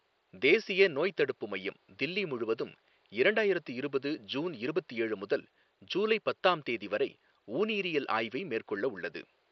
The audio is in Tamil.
தேசிய நோய்த் தடுப்பு மையம் தில்லி முழுவதும் இரண்டாயிரத்து இருபது ஜூன் இருபத்து ஏழு முதல் ஜூலை பத்தாம் தேதி வரை ஊநீரியல் ஆய்வை மேற்கொள்ளவுள்ளது.